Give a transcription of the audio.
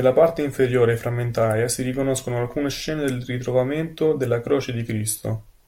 parte inferiore, frammentaria, si riconoscono alcune scene del ritrovamento della croce di Cristo.